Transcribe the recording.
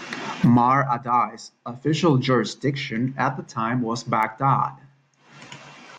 Mar Addai's official jurisdiction at the time was Baghdad.